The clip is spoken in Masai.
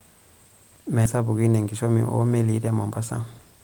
sapukinn enkishomi oo melii te mombasa.